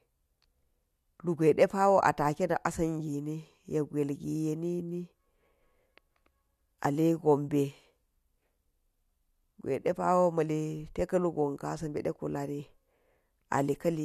lugwai wa̱iɗepa̱ a take na asangini yek ga̱ailgi yenini, a li gombe gwadepawo ma̱li teka̱lu gonka̱ asa̱ beɗe kunari, ali